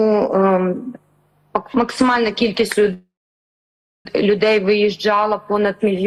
е, максимальна кількість людей виїжджала, понад мільйона